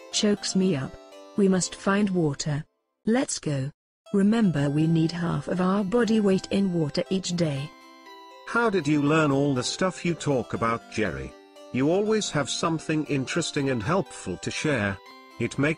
Chokes me up. We must find water. Let's go. Remember we need half of our body weight in water each day. How did you learn all the stuff you talk about Jerry? You always have something interesting and helpful to share. It makes